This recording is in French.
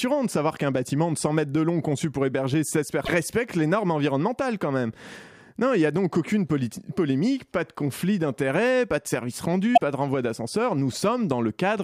rassurant de savoir qu'un bâtiment de 100 mètres de long conçu pour héberger 16 personnes respecte les normes environnementales quand même. Non, il n'y a donc aucune polémique, pas de conflit d'intérêts, pas de service rendu, pas de renvoi d'ascenseur, nous sommes dans le cadre